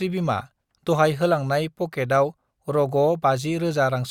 बिमा दहाय होलांनाय पॅकेट आव रग बाजि रोजा